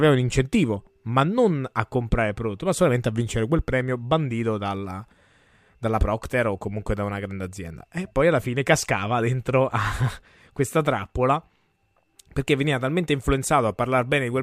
aveva un incentivo, ma non a comprare il prodotto, ma solamente a vincere quel premio bandito dalla, dalla Procter o comunque da una grande azienda. E poi alla fine cascava dentro a questa trappola perché veniva talmente influenzato a parlare bene di quel